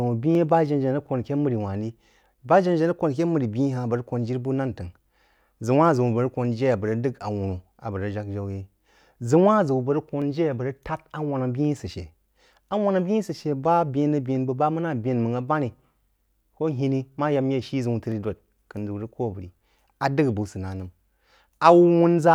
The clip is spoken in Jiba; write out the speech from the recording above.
daun byí bá ba-jana-janá rəg kōn aké mərí wān rī. Bá-janájaná rəg kōn akē məri byí-ha-n bəg rəg kōn jirí bú nān t’əngh. Ʒəun-wán-ʒəun bəg rəg kōn jé á bəg rəg d’əgh awuní a bəg rəg jak jaú yeí, ʒəun-wān-ʒəun bəg rəg kōn jé bəg rəg tād awana-byí asə shə, awana-byi asə shə ba bēn-rəg-bēn bəg ba mana bēn mang, abaní kō hiní ma ya myé shí ʒəun trí dōd, kyən ʒəun rəg kō vərí, a d’gha-bo sə ná nəm. Ā wū wūnʒa